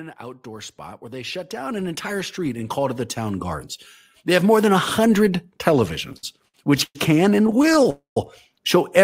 an outdoor spot where they shut down an entire street and call it the town gardens. They have more than 100 televisions, which can and will show